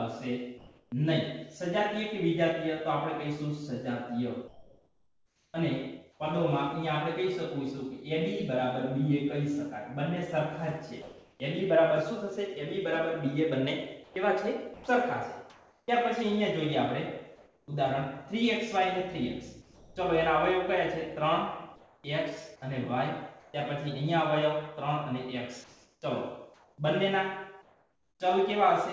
આવશે નહીં સજાતીય કે વિજાતીય તો આપણે કહીશું સજાતીય અને પદોમાં અહીંયા આપણે કહી શકીશું કે AB બરાબર BA કહી શકાય બંને સરખા જ છે AB બરાબર શું થશે AB બરાબર BA બંને કેવા છે સરખા છે ત્યાર પછી અહીંયા જોઈએ આપણે ઉદાહરણ 3xy અને 3x ચલો એના અવયવ કયા છે 3x અને y ત્યાર પછી અહીંયા અવયવ 3 અને x ચલો બંનેના ચલ કેવા હશે